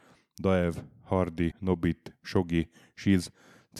Daev, Hardi, Nobit, Sogi, Siz,